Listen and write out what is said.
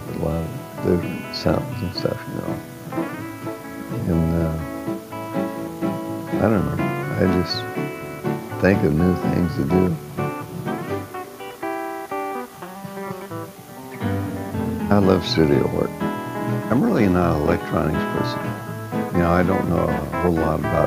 with a lot of different sounds and stuff, you know. And uh, I don't know. I just think of new things to do. I love studio work. I'm really not an electronics person. You know, I don't know a whole lot about